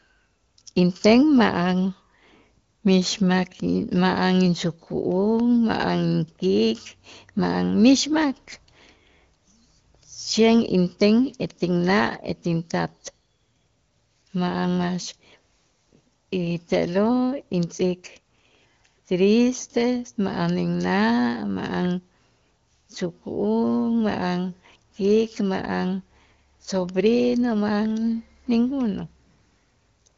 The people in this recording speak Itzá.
inten ma'an mix mak ma'an insuku'un ma'an inkik ma'an mix mak xen inten ete inna' ete intat ma'an max y te'lo' intz'iik tristes ma'an inna' ma'an suku'un ma'an kik ma'an sobrino ma'an ninguno